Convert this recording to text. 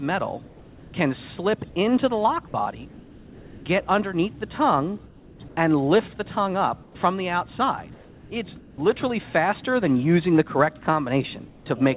metal can slip into the lock body, get underneath the tongue, and lift the tongue up from the outside. It's literally faster than using the correct combination to make